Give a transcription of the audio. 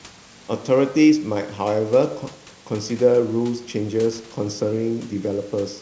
authorities might however consider rules changes concerning developers